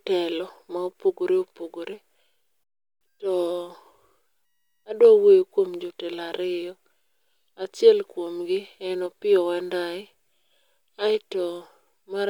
jotelo mopogore opogore, to adawuoyo kuom jotelo ariyo. Achiel kuom gi en Opiyo Wandayi ,aeto mar